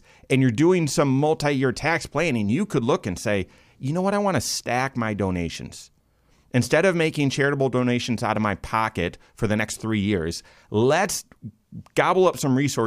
and you're doing some multi year tax planning, you could look and say, you know what, I want to stack my donations. Instead of making charitable donations out of my pocket for the next three years, let's gobble up some resources